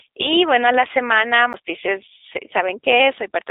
y bueno, a la semana más dices, "Se- ¿saben qué? Soy parte